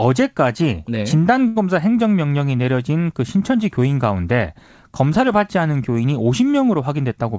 어제까지 네. 진단검사 행정명령이 내려진 그 신천지 교인 가운데 검사를 받지 않은 교인이 50명으로 확인됐다고